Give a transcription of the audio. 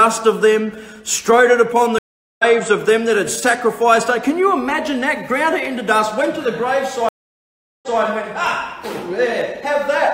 dust of them, strode it upon the graves of them that had sacrificed. Can you imagine that? Ground it into dust, went to the graveside and went, ha there, have that,